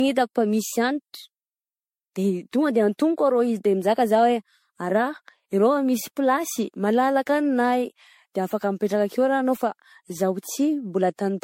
hitako fa misy antitra tonga de antognoko arô izy de mizaka zah hoe: ara, erô a misy plasy malalaka anahy de afaka mipetraka akeo raha anao fa zaho ty mbola